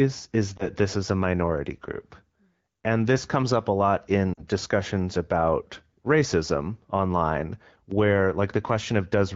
these is that this is a minority group. And this comes up a lot in discussions about racism online, where like the question of does